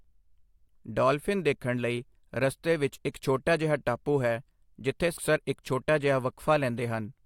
Dolphin ਦੇਖਣ ਲਈ ਰਸਤੇ ਵਿੱਚ ਇੱਕ ਛੋਟਾ ਜਿਹਾ ਟਾਪੂ ਹੈ, ਜਿੱਥੇ ਅਕਸਰ ਇੱਕ ਛੋਟਾ ਜਿਹਾ ਵਕਫ਼ਾ ਲੈਂਦੇ ਹਨ।